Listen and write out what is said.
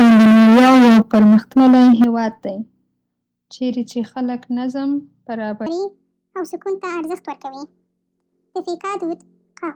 سکاندناویا یو پرمختللی هېواد دی، چیرې چې خلک نظم، برابري او سکون ته ارزښت ورکوي. د "فیکا" دود (قهوه